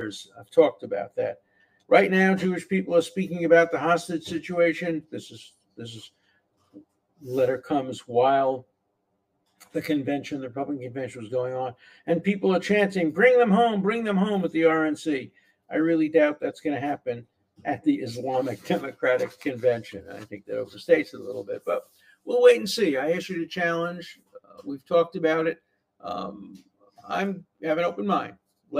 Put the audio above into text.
letters I've talked about that Right now, Jewish people are speaking about the hostage situation. This is this is letter comes while the convention, the Republican convention was going on, and people are chanting, bring them home, bring them home at the RNC. I really doubt that's going to happen at the Islamic Democratic Convention. I think that overstates it a little bit, but we'll wait and see. I issued a challenge. Uh, we've talked about it. Um, I'm have an open mind.